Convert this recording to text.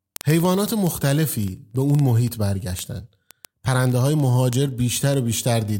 حیوانات مختلفی به اون محیط برگشتن. پرنده های مهاجر بیشتر و بیشتر دیده